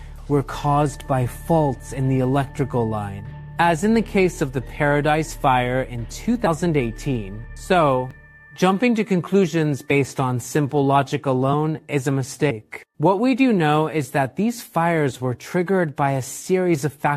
were caused by faults in the electrical line. As in the case of the Paradise Fire in 2018, so Jumping to conclusions based on simple logic alone is a mistake. What we do know is that these fires were triggered by a series of